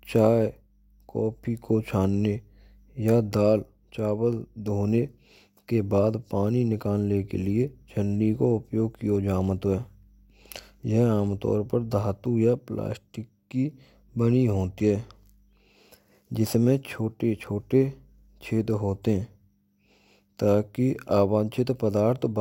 chai coffee ko channe ya daal chawal dhone ke bad pani nikaalne ke liye channi ko upyog kiyo jamta h. Yha amtor par dhatu ya plastic ki bani hoti h jisme chote chote chhed hote hai taki avanchit padhatha